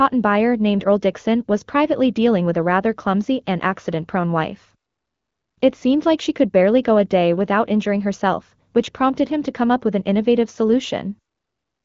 cotton buyer named Earle Dickson was privately dealing with a rather clumsy and accident prone wife. It seemed like she could barely go a day without injuring herself, which prompted him to come up with an innovative solution.